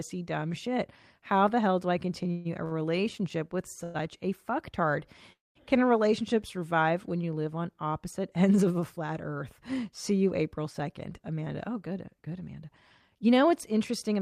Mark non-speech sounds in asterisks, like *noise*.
dumb shit. How the hell do I continue a relationship with such a fucktard? Can a relationship survive when you live on opposite *laughs* ends of a flat earth? See you April 2nd. Amanda. Oh, good. Uh, good, Amanda. You know what's interesting,